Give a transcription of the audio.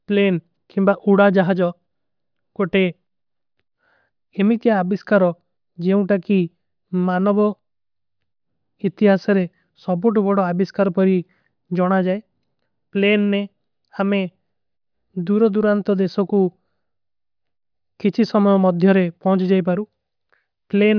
ପ୍ଲେଇନ ଖିମବା ଉଡା ଜହାଜୋ କୋଟେ ଇମୀ ତ୍ଯା ଅବିସ୍କରୋ ଜିଯୋଂ ତକୀ ମାନଵ। ଇତ୍ଯାସରେ ସବୁଟ ବଡା ଅବିସ୍କର ପରୀ ଜନା ଜାଏ ପ୍ଲେଇନ। ନେ ହମେଂ ଦୂରୋ ଦୂରାନ୍ତୋ ଦେଶୋ କୁଛୀ ସମଯୋଂ ମଧ୍ଯରେ ପହୁଂଚ ଜାଏ ପରୂ ପ୍ଲେଇନ